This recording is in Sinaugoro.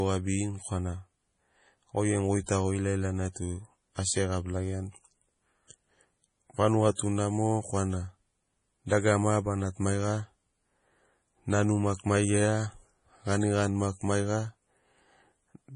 gabirini korana goi gemu goitago ilailanai tu asi egabi lageani. Vanuga tu namo korana dagara mabarana tu maiga nanu maki maigera ganigani maki maiga